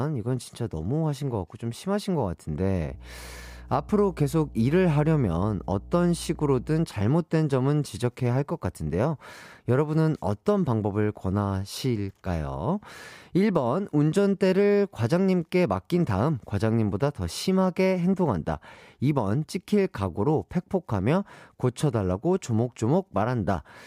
이건 진짜 너무 하신 것 같고 좀 심하신 것 같은데, 앞으로 계속 일을 하려면 어떤 식으로든 잘못된 점은 지적해야 할 것 같은데요. 여러분은 어떤 방법을 권하실까요? 1번, 운전대를 과장님께 맡긴 다음 과장님보다 더 심하게 행동한다. 2번, 찍힐 각오로 팩폭하며 고쳐달라고 조목조목 말한다.